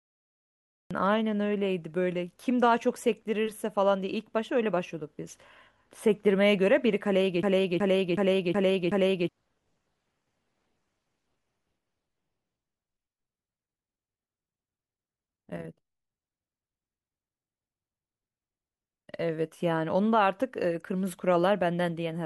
aynen öyleydi böyle. Kim daha çok sektirirse falan diye ilk başta öyle başlıyorduk biz. Sektirmeye göre biri kaleye Evet. Evet yani onu da artık e, kırmızı kurallar benden diyen